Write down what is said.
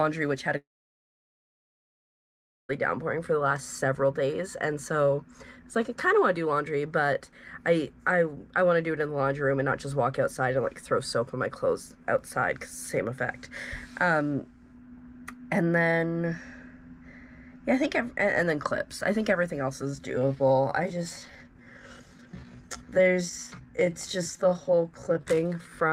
laundry, which had a downpouring for the last several days, and so it's like I kind of want to do laundry, but I I I want to do it in the laundry room and not just walk outside and like throw soap on my clothes outside because same effect. Um, and then yeah, I think I've, and then clips. I think everything else is doable. I just there's it's just the whole clipping from